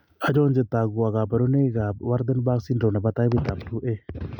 Achon chetogu ak kaborunoik ab Waardenburg syndrome nebo taipit ab 2A